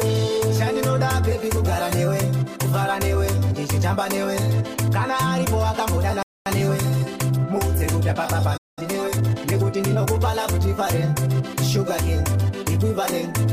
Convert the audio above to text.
chandinoda bebi kugara newe kufara newe ndichitamba newe kana aripo akambodana newe muudze kuda baba pandi newe nekuti ndinokupala kuti fare shuga kin ikwivale